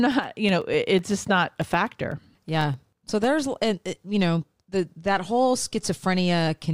not, you know, it, it's just not a factor. Yeah. So there's, uh, you know, the, that whole schizophrenia